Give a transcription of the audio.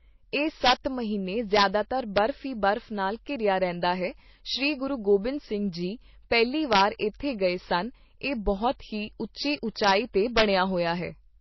ਇਹ ਸੱਤ ਮਹੀਨੇ ਜ਼ਿਆਦਾਤਰ ਬਰਫ਼ ਈ ਬਰਫ਼ ਨਾਲ ਘਿਰਿਆ ਰਹਿੰਦਾ ਹੈ, ਸ਼੍ਰੀ ਗੁਰੂ ਗੋਬਿੰਦ ਸਿੰਘ ਜੀ ਪਹਿਲੀ ਵਾਰ ਇੱਥੇ ਗਏ ਸਨ ਇਹ ਬਹੁਤ ਹੀ ਉੱਚੀ ਉਚਾਈ 'ਤੇ ਬਣਿਆ ਹੋਇਆ ਹੈ